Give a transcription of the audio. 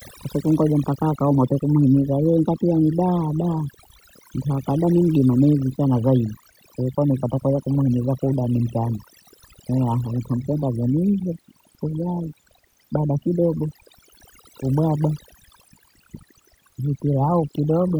usikungoja mpaka akaumwa ntakumwinyi niza we kati ya nibahada ndo akada mi mgima ni vitana zaidi, ko kwenu mempatako yakumuingiza kuda ni mtana, eaho twampenda ve ni hivyo ugayi, bada kidogo, ubwabwa, vipilau kidogo